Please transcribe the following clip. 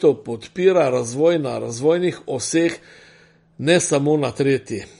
podpira razvoj na razvojnih oseh, ne samo na tretji.